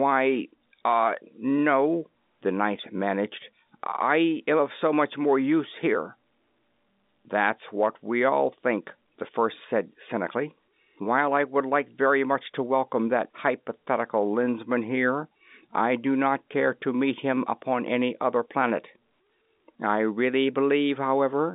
Why, uh, no, the ninth managed. I am of so much more use here. That's what we all think, the first said cynically. While I would like very much to welcome that hypothetical lensman here, I do not care to meet him upon any other planet. I really believe, however,